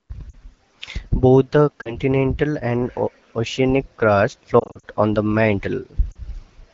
Both the continental and oceanic crust "float" on the mantle.